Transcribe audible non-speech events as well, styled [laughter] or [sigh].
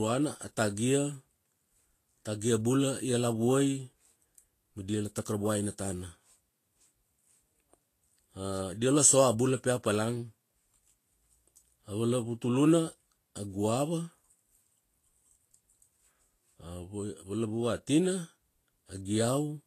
a tagia. A tagia bula ila vuai ma diala tak ra vuaina tana. [hesitation] Diala soa bula pi a palang. [hesitation] A valavulutuna, a guava, a valavuvatina a giau,